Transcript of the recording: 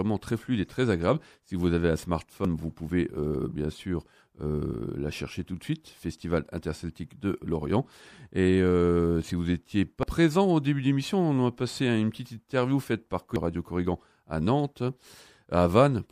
vraiment très fluide et très agréable. Si vous avez un smartphone, vous pouvez euh, bien sûr la chercher tout de suite, Festival Interceltique de Lorient. Et si vous n'étiez pas présent au début de l'émission, on a passé à une petite interview faite par Radio Corrigan à Nantes. À Vannes,